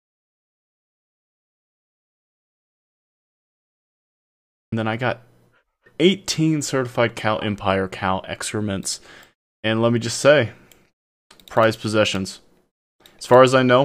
and then I got 18 certified Cal Empire Cal excrements. And let me just say, prize possessions. As far as I know,